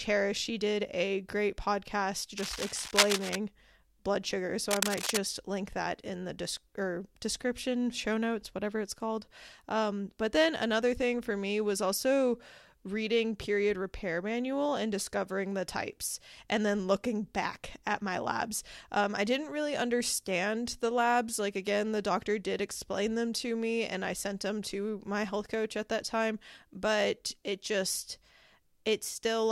Harris, she did a great podcast just explaining blood sugar. So I might just link that in the dis- or description, show notes, whatever it's called. Um, but then another thing for me was also reading period repair manual and discovering the types and then looking back at my labs um, i didn't really understand the labs like again the doctor did explain them to me and i sent them to my health coach at that time but it just it's still